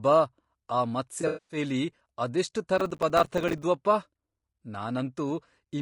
ಆ ಮತ್ಸ್ಯ ಬಫೆಲಿ ಅದೆಷ್ಟ್ ಥರದ್ ಪದಾರ್ಥಗಳಿದ್ವಪ್ಪ! ನಾನಂತೂ